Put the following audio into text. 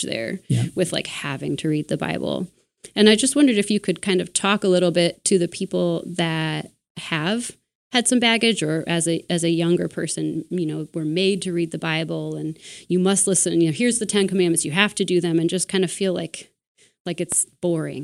there yeah. with like having to read the Bible. And I just wondered if you could kind of talk a little bit to the people that have had some baggage or as a as a younger person, you know, were made to read the Bible and you must listen, you know, here's the 10 commandments, you have to do them and just kind of feel like like it's boring.